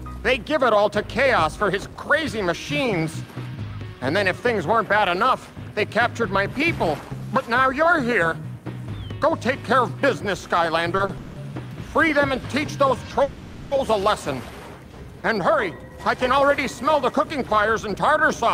They give it all to Kaos for his crazy machines. And then if things weren't bad enough, they captured my people. But now you're here. Go take care of business, Skylander. Free them and teach those trolls a lesson. And hurry, I can already smell the cooking fires and tartar sauce.